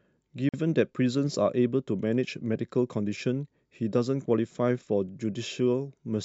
given that prisons are able to manage medical condition he doesn't qualify for judicial